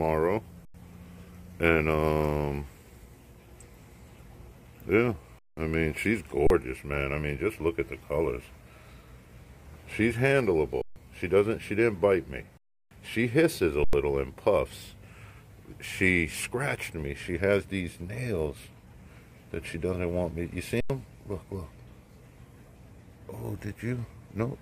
tomorrow. And, um, yeah, I mean, she's gorgeous, man. I mean, just look at the colors. She's handleable. She doesn't, she didn't bite me. She hisses a little and puffs. She scratched me. She has these nails that she doesn't want me. You see them? Look, look. Oh, did you? No,